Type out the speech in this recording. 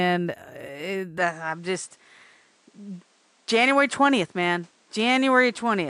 and Eh, I'm just January 20th, man. January 20th.